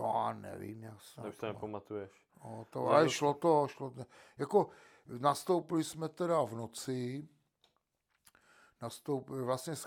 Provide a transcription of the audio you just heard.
To nevím, jak se To už se nepamatuješ. No, to, ale šlo to, šlo to. Jako nastoupili jsme teda v noci, nastoup, vlastně z